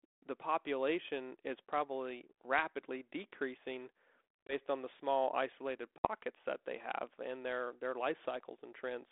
the population is probably rapidly decreasing based on the small isolated pockets that they have and their their life cycles and trends.